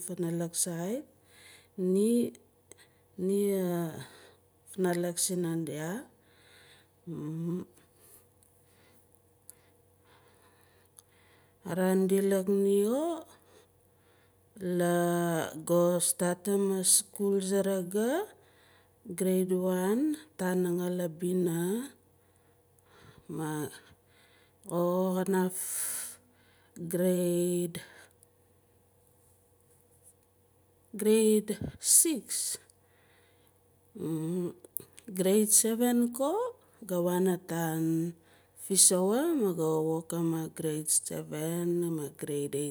funalak sait ni afnalak sina dia araan di laak ni xo la ga startim aschool saraga grade one tananga labina ma xo kanaf grade grade six. Grade seven ko ga waan ataan fissoa maah ga wokim a grade seven maah grade eight